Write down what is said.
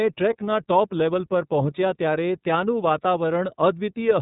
ટ્રૅકનાં top level પર પહોંચ્યા ત્યારે ત્યાંનું વાતાવરણ અદ્વિતીય